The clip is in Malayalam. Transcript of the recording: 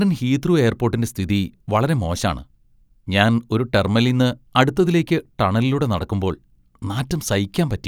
ഹീത്രൂ എയർപോർട്ടിന്റെ സ്ഥിതി വളരെ മോശാണ്. ഞാൻ ഒരു ടെർമിനലിന്ന് അടുത്തതിലേക്ക് ടണലിലൂടെ നടക്കുമ്പോൾ, നാറ്റം സഹിക്കാന് പറ്റീല.